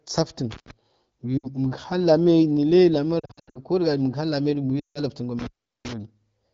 nrdaksafttun niro nhallamuni meng mossaftun joloju ju